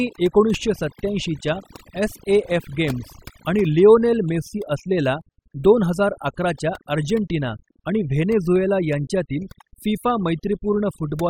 एकोणीसशे सत्त्याऐंशीच्या SAF games, आणि लिओनेल मेस्सी असलेला दोन हजार अकराच्या अर्जेंटिना आणि व्हेनेझुएला यांच्यातील फिफा मैत्रीपूर्ण फुटबॉल